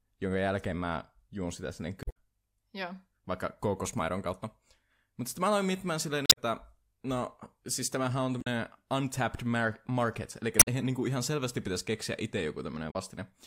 jonka jälkeen mä juon sitä sinne Joo. Vaikka kookosmaidon kautta. Mutta sitten mä aloin miettimään silleen, että no siis tämähän on tämmöinen untapped mar- market, eli ihan, niin kuin ihan selvästi pitäisi keksiä itse joku tämmöinen vastine.